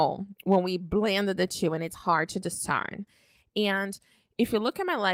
own, when we blend the two and it's hard to discern. And if you look at my life,